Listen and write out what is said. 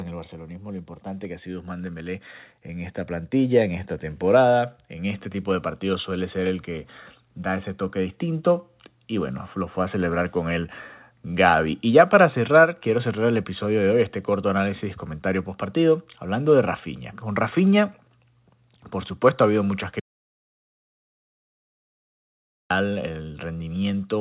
en el barcelonismo lo importante que ha sido Usman Dembélé en esta plantilla, en esta temporada. En este tipo de partidos suele ser el que da ese toque distinto. Y bueno, lo fue a celebrar con él Gaby. Y ya para cerrar, quiero cerrar el episodio de hoy, este corto análisis, comentario post partido, hablando de Rafiña. Con Rafiña por supuesto, ha habido muchas general el rendimiento